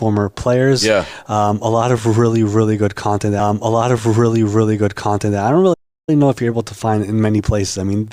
former players. Yeah. Um, a lot of really, really good content that I don't really know if you're able to find in many places. I mean,